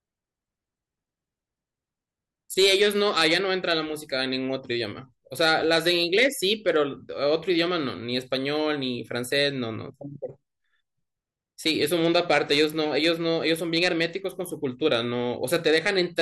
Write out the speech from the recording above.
Sí, ellos no, allá no entra la música en ningún otro idioma. O sea, las de inglés sí, pero otro idioma no, ni español, ni francés, no, no. Sí, es un mundo aparte. Ellos no, ellos no, ellos son bien herméticos con su cultura, no, o sea, te dejan